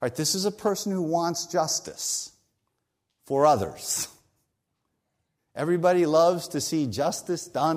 Right, this is a person who wants justice for others. Everybody loves to see justice done